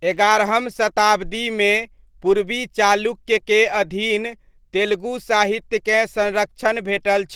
एगारहम शताब्दीमे पूर्वी चालुक्यके अधीन तेलुगु साहित्यकेँ संरक्षण भेटल